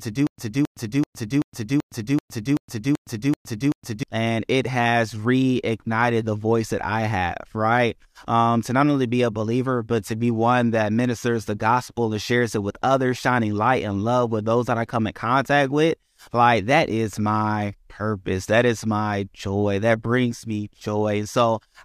And it has reignited the voice that I have, right? Um, to not only be a believer, but to be one that ministers the gospel and shares it with others, shining light and love with those that I come in contact with. Like that is my purpose. That is my joy. That brings me joy. And so